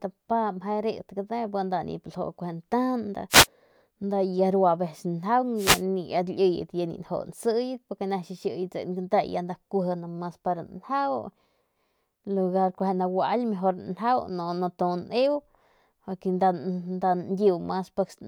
kpa jui arit y nda nip ljuu lantajan y avecesnda arua njaun ru lieyet ya nip nda lju nseyet ne chixieyet si ni limi cante ya no mas pa nda njau ya nda ni naguail porque nip limi kante no ms pa nda njau pa ni natu ndiu nda nyiu pik